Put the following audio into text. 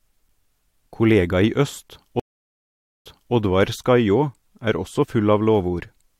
Kollega i øst, Oddvar Skaiaa, er også full av lovord.